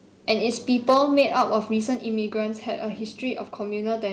and its people made up of recent immigrants had a history of communal